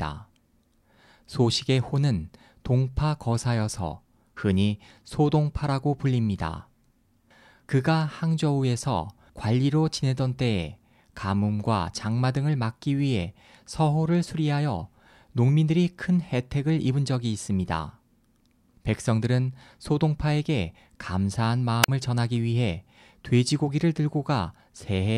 소식의 호는 동파 거사여서 흔히 소동파라고 불립니다. 그가 항저우에서 관리로 지내던 때에 가뭄과 장마 등을 막기 위해 서호를 수리하여 농민들이 큰 혜택을 입은 적이 있습니다. 백성들은 소동파에게 감사한 마음을 전하기 위해 돼지고기를 들고 가 새해